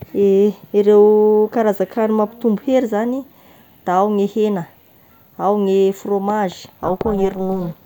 Ehe ireo karazan-kanigny mampitombo hery zagny, da ao ny hena, ao ny frômazy, ao koa ny ronono.